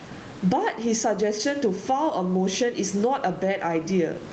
but his suggestion to file a motion is not a bad idea